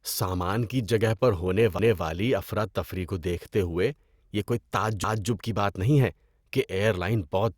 سامان کی جگہ پر ہونے والی افراتفری کو دیکھتے ہوئے، یہ کوئی تعجب کی بات نہیں ہے کہ ایئر لائن بہت